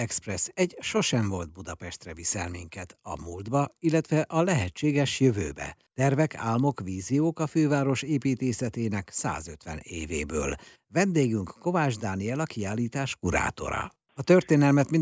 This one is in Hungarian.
Express egy sosem volt Budapestre viszel minket, a múltba, illetve a lehetséges jövőbe. Tervek, álmok, víziók a főváros építészetének 150 évéből. Vendégünk Kovács Dániel a kiállítás kurátora. A történelmet